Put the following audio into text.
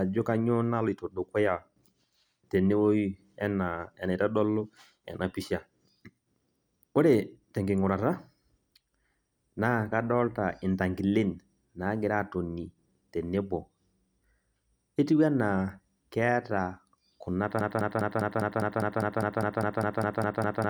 ajo kanyioo naloito dukuya tenewoi, enaa enaitodolu enapisha. Ore tenking'urata, naa kadolta intankilen, nagira atoni tenebo. Etiu enaa keeta kuna